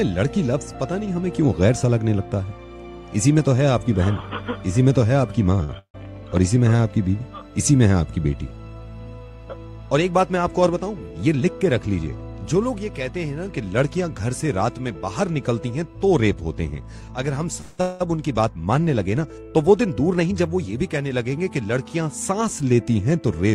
लड़की लफ्ज पता नहीं हमें क्यों गैर सा लगने लगता है इसी में तो है आपकी बहन इसी में तो है आपकी माँ और इसी में है आपकी बीवी इसी में है आपकी बेटी और एक बात मैं आपको और बताऊं ये लिख के रख लीजिए जो लोग ये कहते हैं ना कि लड़कियां घर से रात में बाहर निकलती हैं तो रेप होते हैं अगर हम सब उनकी बात मानने लगे ना तो वो दिन दूर नहीं जब वो ये भी कहने लगेंगे कि लड़कियां सांस लेती हैं तो रेप